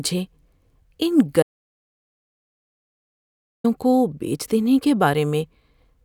مجھے ان کو بیچ دینے کے بارے میں